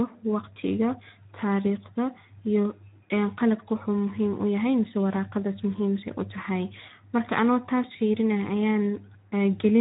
tariqda iy wexey muhiim utahay marka anigo taas tixfalinayo aya